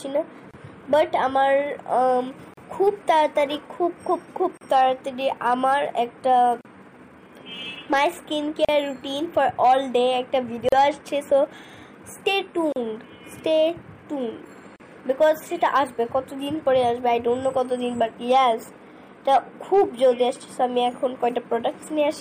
না বাট আমার um, খুব তাড়াতাড়ি খুব খুব খুব তাড়াতাড়ি আমার একটা my skin care routine for all day একটা ভিডিও আসছে so stay tune stay tune because সেটা আসবে কতদিন পরে আসবে আই ডোন্ট নো কতদিন বাট ইয়াস এটা খুব জলদি আসছে সো আমি এখন কয়টা প্রোডাক্টস নিয়ে আসি